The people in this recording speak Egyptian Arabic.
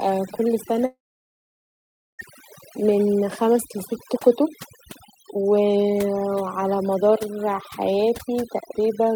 كل سنه من خمس ل ست كتب و علي مدار حياتي تقريبا